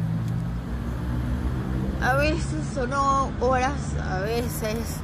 a veces son horas, a veces